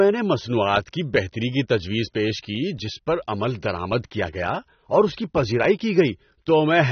میں نے مصنوعات کی بہتری کی تجویز پیش کی جس پر عمل درآمد کیا گیا اور اس کی پذیرائی کی گئی تو میں